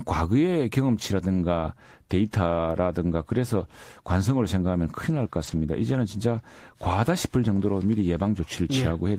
과거의 경험치라든가 데이터라든가 그래서 관성으로 생각하면 큰일 날 것 같습니다. 이제는 진짜 과하다 싶을 정도로 미리 예방 조치를 예. 취하고 예. 해야